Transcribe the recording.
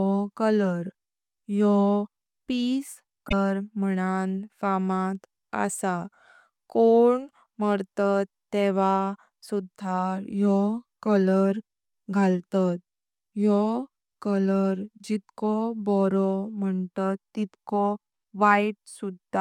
कलर। योह piece colour मानन फामद असा। कोण मरतात तेव्हा योह कलर घालतात। योह कलर जितको बरो मुनतत तितकोत वैत सुधा